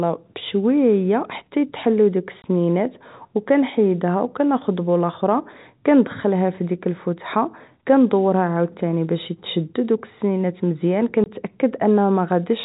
بشوية حتى يتحيدو دوك السنينات و كنحيدها وكناخد بولة خرى كندخلها فديك الفتحة كندورها عاوتاني حتى تيشدو دوك السنينات مزيان و ماغاديش